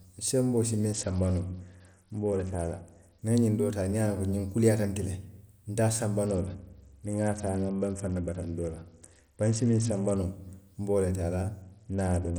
n senboo se miŋ sanba noo n be wo le taa la niŋ n ŋa ñiŋ doo taa n ŋa a loŋ ñiŋ kuliyaata n ti le, n te a sanba noo la, niŋ n ŋa a taa n be n faŋ ne bataandoo la, bari n sa miŋ sanba noo, n be wo le taa la, n niŋ a ye a doomaŋ